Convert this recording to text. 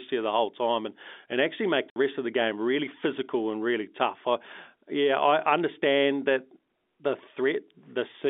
you the whole time and, and actually make the rest of the game really physical and really tough. I, yeah, I understand that the threat, the